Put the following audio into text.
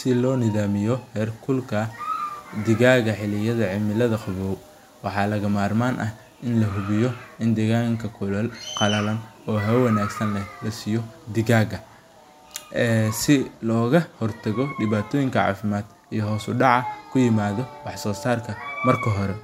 nadhamiyo her kulankan digaga xiliyadha cimilaada qawow waxaa laga marman ah in lahubiyo in deganka qalalan oo hawa wanagsan leh lasiyo digaga ee si loga hortago diwatoyinka cafimaad iyo kahortaga cimilaada wax sosarka, marka hore